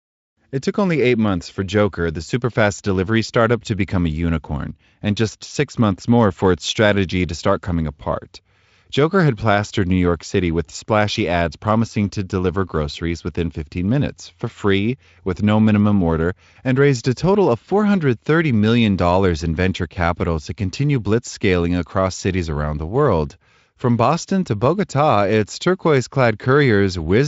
It took only eight months for Jokr, the superfast delivery startup, to become a unicorn, and just six months more for its strategy to start coming apart. Jokr had plastered New York City with splashy ads promising to deliver groceries within 15 minutes, for free, with no minimum order, and raised a total of $430 million in venture capital to continue blitz scaling across cities around the world. From Boston to Bogota, it's turquoise clad couriers whizzed